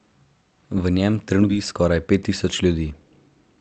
V njem trenutno živi skoraj pet tisoč ljudi.